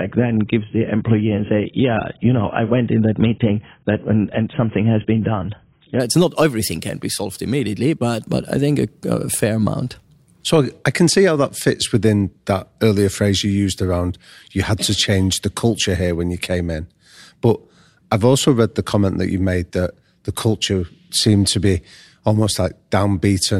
then gives the employee and say, yeah, you know, I went in that meeting that and, and something has been done. Yeah, it's not everything can be solved immediately, but but I think a, a fair amount. So I can see how that fits within that earlier phrase you used around you had to change the culture here when you came in. But I've also read the comment that you made that the culture seemed to be almost like downbeaten